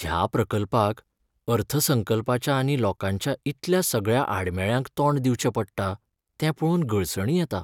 ह्या प्रकल्पाक अर्थसंकल्पाच्या आनी लोंकाच्या इतल्या सगळ्या आडमेळ्यांक तोंड दिवचें पडटा तें पळोवन गळसणी येता.